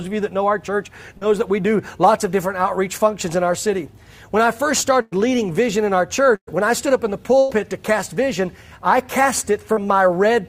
of you that know our church knows that we do lots of different outreach functions in our city. When I first started leading vision in our church, when I stood up in the pulpit to cast vision, I cast it from my red